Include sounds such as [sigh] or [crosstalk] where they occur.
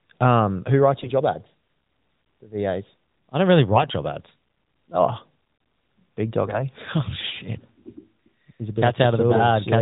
Um, who writes your job ads? The VAs. I don't really write job ads. Oh, big dog, eh? [laughs] Oh shit. He's a bit Cat's out of the bag. Cat's